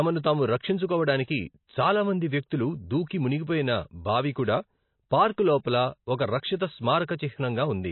తమను తాము రక్షించుకోవడానికి చాలా మంది వ్యక్తులు దూకి మునిగిపోయిన బావి కూడా పార్క్ లోపల ఒక రక్షిత స్మారక చిహ్నంగా ఉంది.